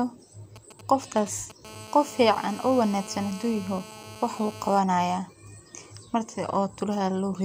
qofkaas qof fiican oo wanaagsan haduu yaho wax wuu qawanayaa marki oo kuraha loo